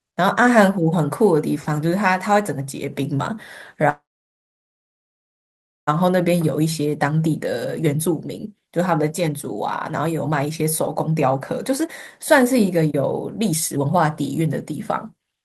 然后阿寒湖很酷的地方就是它它会整个结冰嘛，然后那边有一些当地的原住民，就是他们的建筑啊，然后也有卖一些手工雕刻，就是算是一个有历史文化底蕴的地方。